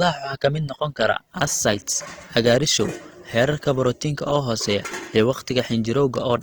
waxaa ka mid noqon kara ascites, cagaarshow, heerarka borotiinka oo hooseeya, iyo wakhtiga xinjirowga oo